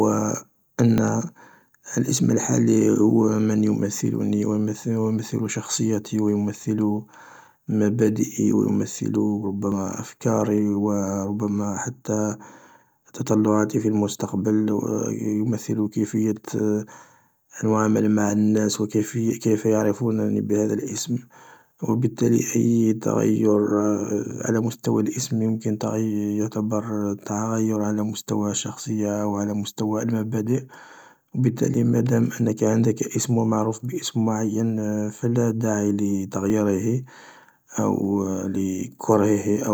أن الاسم الحالي هو من يمثلني و يمثل شخصيتي و يمثل مبادئي و يمثل ربما أفكاري و ربما حتى تطلعاتي في المستقبل و يمثل كيفية المعاملة مع الناس و كيفية و كيف يعرفونني بهذا الاسم و بالتالي أي تغير على مستوى الاسم يعتبر تغير على مستوى الشخصية و على مستوى المبادئ و بالتالي مادام انك عندك اسم و معروف باسم معين فلا داعي لتغيير أو لكرهه